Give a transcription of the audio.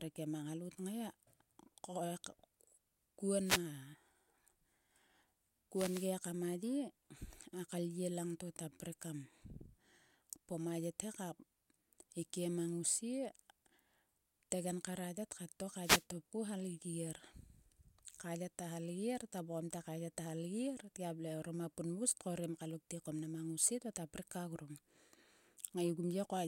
her keikiem a ngalout kngai. kuon ma kuon ge ekam a ye. a kalyie langto ta prik kam kpom a yet he ka ekiem a ngousie. tegenkar a ye kat. To ka yet thopku halgier. Ka yet ta halgier. ta vokam te ka yet ta halgier. Tgia vle orom a pungmgus. Tkorim kalo ktiek ko ma ngousieto ta pruk ka grung. kngaigum ye ko a